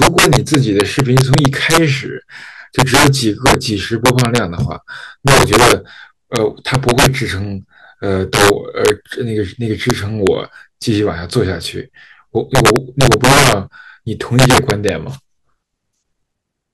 如果你自己的视频从一开始就只有几个、几十播放量的话，那我觉得，呃，它不会支撑，呃，到我呃那个那个支撑我继续往下做下去。我那我那我不知道你同意这个观点吗？